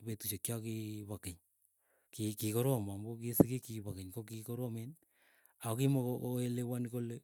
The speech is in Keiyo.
petusyek chakipo keny. Ki kikoroom amuu ki sigik chikipo keny kokiikoromen ako kimokoelewani kole